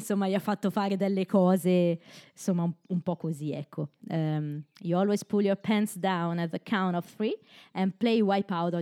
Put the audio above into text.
insomma gli ha fatto fare delle cose insomma un, un po' così ecco. Um, you always pull your pants down at the count of three and play wipe out on